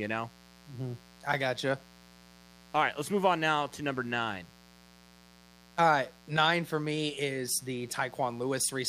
you know? Mm-hmm. I gotcha. All right, let's move on now to number nine. All right, nine for me is the Tyquan Lewis